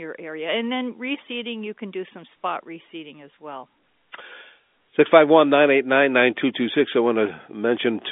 your area. And then reseeding, you can do some spot reseeding as well. 651 989 9226. I want to mention